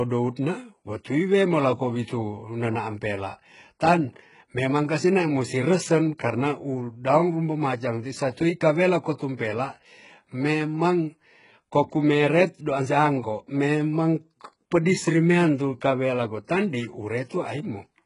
dout na wotui wema lako witu na naam pela tan memang kasi ne musi resen karna u daong rumbe majang ti satu ika we lako tumpela memang ko kumeret ` doan se angko memang pedis rimean tu kawela gotan di ure tu aimo